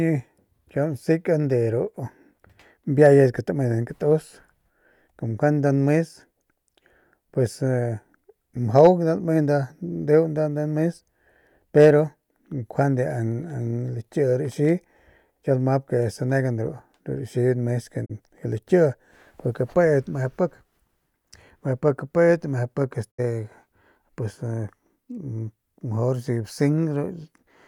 kiau nsekan de ru mbiayat ke tamedan katus como njuande nda nmes pues mjau nda lame nda landeu nda nmes pero njuande in lakii raxi kiau lamap sanegan ru raxi nmes ke lakii porke peut meje pik meje pik apeut meje pik baseng ru